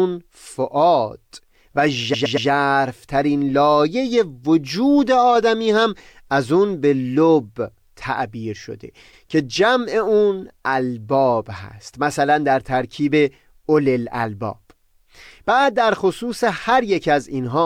اون فعاد و ژرفترین لایه وجود آدمی هم از اون به لب تعبیر شده که جمع اون الباب هست مثلا در ترکیب اول الباب بعد در خصوص هر یک از اینها